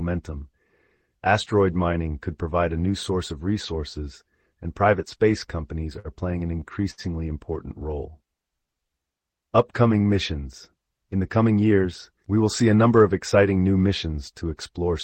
momentum. Asteroid mining could provide a new source of resources, and private space companies are playing an increasingly important role. Upcoming missions. In the coming years, we will see a number of exciting new missions to explore